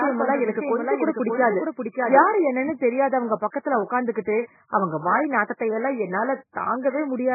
Share பண்ற விஷயமெல்லாம் எனக்கு கொஞ்சம் கூட பிடிக்காது, யாரு என்னன்னு தெரியாதவங்க பக்கத்துல உட்கார்ந்துகிட்டு, அவங்க வாய் நாத்தத்தை எல்லாம் என்னால தாங்கவே முடியாது.